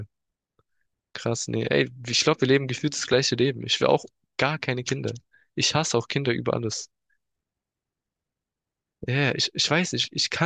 Krass, nee. Ey, ich glaube, wir leben gefühlt das gleiche Leben. Ich will auch gar keine Kinder. Ich hasse auch Kinder über alles. Ja, ja, ich, ich weiß nicht, ich kann